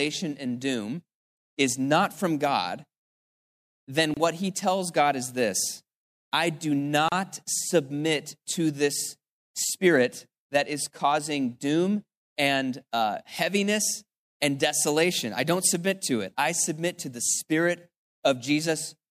and doom is not from God, then what he tells God is this I do not submit to this spirit that is causing doom and uh, heaviness and desolation. I don't submit to it. I submit to the spirit of Jesus,